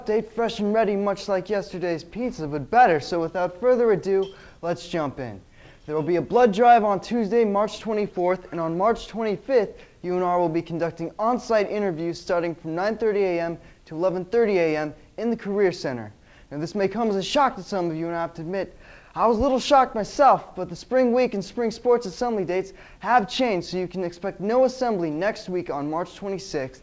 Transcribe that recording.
update, fresh and ready, much like yesterday's pizza, but better. So without further ado, let's jump in. There will be a blood drive on Tuesday, March 24th, and on March 25th, UNR will be conducting on-site interviews starting from 9.30 a.m. to 11.30 a.m. in the Career Center this may come as a shock to some of you, and I have to admit, I was a little shocked myself, but the spring week and spring sports assembly dates have changed, so you can expect no assembly next week on March 26th.